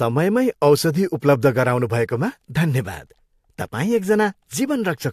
समयमै औषधि उपलब्ध गराउनुभएकोमा धन्यवाद। तपाईँ एकजना जीवनरक्षक